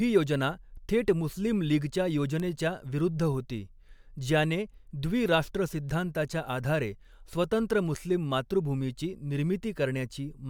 ही योजना थेट मुस्लीम लीगच्या योजनेच्या विरुद्ध होती, ज्याने द्वि राष्ट्र सिद्धांताच्या आधारे स्वतंत्र मुस्लिम मातृभूमीची निर्मिती करण्याची